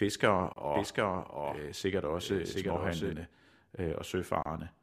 fiskere og øh, sikkert også småhandlende øh, og søfarende.